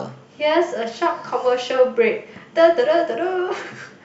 here's a short commercial break